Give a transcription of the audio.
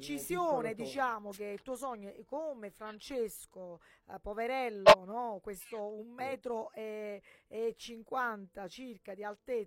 l'incisione, diciamo che il tuo sogno è come Francesco eh, Poverello, no? questo 1,50 m circa di